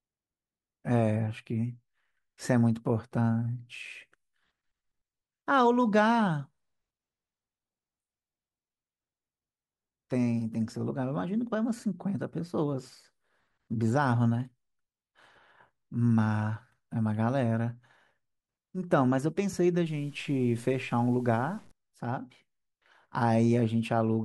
É, acho que isso é muito importante. Ah, o lugar tem, tem que ser o lugar. Eu imagino que vai umas 50 pessoas. Bizarro, né? Mas é uma galera. Então, mas eu pensei da gente fechar um lugar, sabe? Aí a gente aluga